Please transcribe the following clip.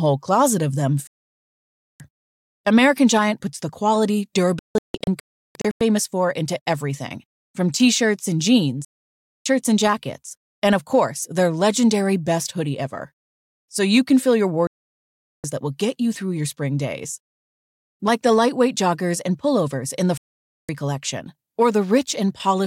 whole closet of them American Giant puts the quality, durability, and comfort they're famous for into everything, from t shirts and jeans sweatshirts and jackets, and of course, their legendary best hoodie ever. So you can fill your wardrobe that will get you through your spring days. Like the lightweight joggers and pullovers in the collection, or the rich and polished